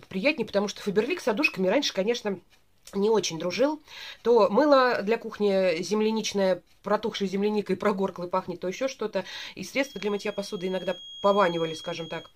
приятнее, потому что Фаберлик с одушками раньше, конечно, не очень дружил, то мыло для кухни земляничное, протухшей земляникой, прогорклой пахнет, то еще что-то, и средства для мытья посуды иногда пованивали, скажем так.